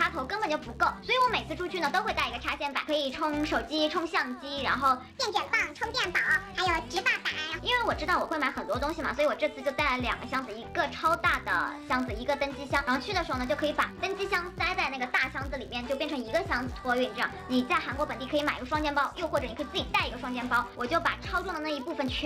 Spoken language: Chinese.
头根本就不够，所以我每次出去呢都会带一个插线板，可以充手机、充相机，然后电卷棒、充电宝，还有直发。因为我知道我会买很多东西嘛，所以我这次就带了两个箱子，一个超大的箱子，一个登机箱。然后去的时候呢，就可以把登机箱塞在那个大箱子里面，就变成一个箱子托运。这样你在韩国本地可以买一个双肩包，又或者你可以自己带一个双肩包。我就把超重的那一部分全